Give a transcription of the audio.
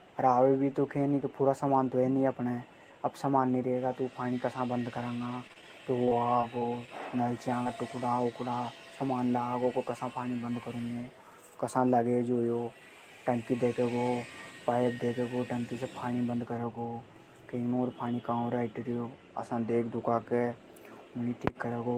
अपण गणे पूरा सामान तो है ही नी जे बंद कर लांगा। तो वु आगो देखेगो कसा होयो। टंकी में से पाणी बंद करेगो। उई देख के ठीक करेगो।